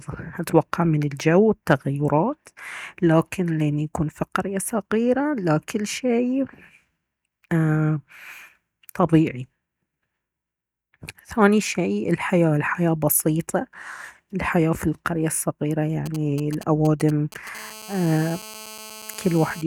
اتوقع من الجو والتغيرات لكن لين يكون في قرية صغيرة لا كل شي ايه طبيعي ثاني شي الحياة الحياة بسيطة الحياة في القرية الصغيرة يعني الأوادم ايه كل واحد